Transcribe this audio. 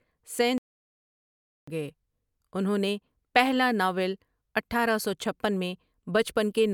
Saint گئے انہوں نے پہلا ناول اٹھارہ سو چھپن میں بچپن کے